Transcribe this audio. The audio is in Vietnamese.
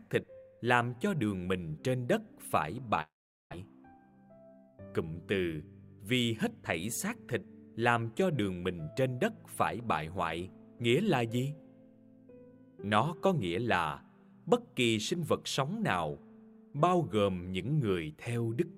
thịt làm cho đường mình trên đất phải bại Cụm từ vì hết thảy xác thịt làm cho đường mình trên đất phải bại hoại nghĩa là gì? Nó có nghĩa là bất kỳ sinh vật sống nào, bao gồm những người theo Đức